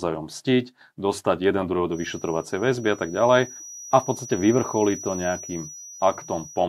navzájom stiť, dostať jeden druhého do vyšetrovacej väzby a tak ďalej a v podstate vyvrcholí to nejakým aktom